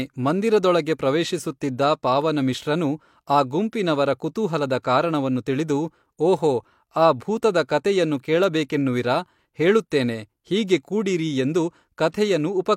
ಮಂದಿರ ದೊಳಗೇ ಪ್ರವೇಶಿಸುತ್ತಿದ್ದ ಪಾವನ ಮಿಶ್ರನು ಆ ಗುಂಪಿನವರ ಕುತೂಹಲದ ಕಾರಣವನ್ನು ತಿಳಿದು ಓಹೋ ಆ ಭೂತದ ಕಥೆಯನ್ನು ಕೇಳಬೇಕೆನ್ನುವಿರಾ ಹೇಳುತ್ತೇನೆ, ಹೀಗೇ ಕೂಡಿರಿ ಎಂದು ಕಥೆಯನ್ನು